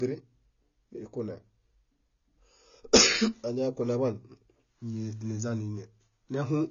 bĩri nikune. Añaekune aḃan, niźaniné nehũ